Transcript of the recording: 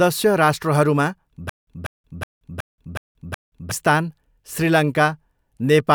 सदस्य राष्ट्रहरूमा पाकिस्तान, श्रीलङ्का, नेपाल